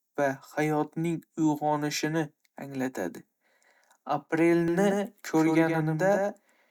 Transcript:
va hayotning uyg'onishini anglatadi. Aprelni ko'rganimda,